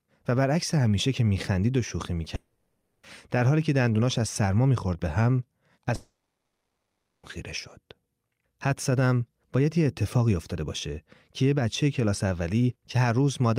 و برعکس همیشه که میخندید و شوخی میکرد در حالی که دندوناش از سرما میخورد به هم از خیره شد حد زدم باید یه اتفاقی افتاده باشه که یه بچه کلاس اولی که هر روز